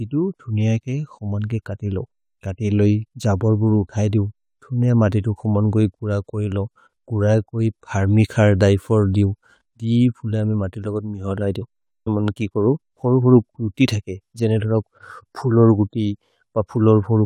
दुनिअ के खमन् के कतेलो। कतेलो हि जबर्बु रुखए दु, दुनिअ मतितु खमन् गोइ गुर कोए लो, गुर कोए पर्मिखार् दैफर् दु। दि फुल मे मतितु लकोत् मिहार् दैदो। मनु किकोरो, फुरु फुरु पुति दैके, गेनेतलक् फुर्लोरे पुति प फुर्लोरे